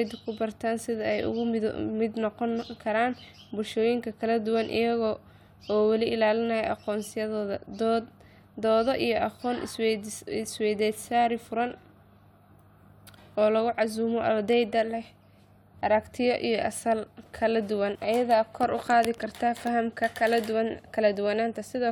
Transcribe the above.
ku bartaan sida ay uga mid noqon karaan bulshooyin kala duwan iyaga oo weli ilaalinaya aqoonsigooda. Doodo iyo aqoon isweydaarsi furan oo lagu casuumo ardayda leh aragtiyo iyo asal kala duwan ayaa kor u qaadi kara fahamka kala duwanaanta. Sidoo